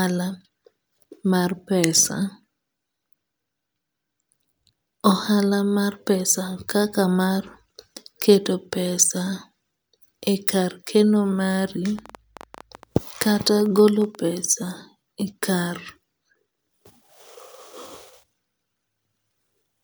mar pesa. Ohala mar pesa kaka mar keto pesa e kar keno mari kata golo pesa e kar